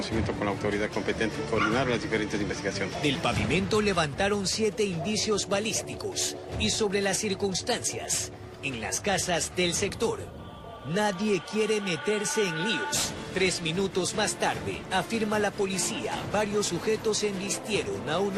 conocimiento con la autoridad competente y coordinar las diferentes investigaciones. Del pavimento levantaron siete indicios balísticos y sobre las circunstancias en las casas del sector Nadie quiere meterse en líos. Tres minutos más tarde, afirma la policía, varios sujetos embistieron a un